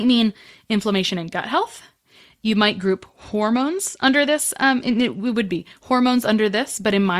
mean inflammation and gut health. You might group hormones under this, um, and it would be hormones under this, but in my